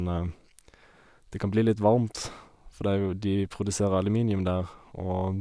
Men det kan bli litt varmt, for det er jo de produserer aluminium der, og